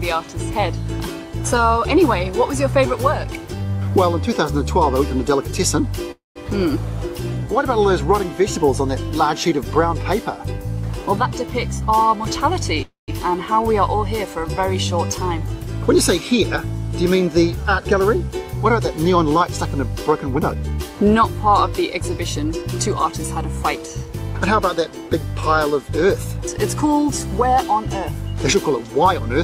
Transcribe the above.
the artist's head. So anyway, what was your favourite work? Well, in 2012 I looked in a delicatessen. Hmm. What about all those rotting vegetables on that large sheet of brown paper? Well, that depicts our mortality and how we are all here for a very short time. When you say here, do you mean the art gallery? What about that neon light stuck in a broken window? not part of the exhibition, two artists had a fight. And how about that big pile of earth? It's called Where on Earth. They should call it Why on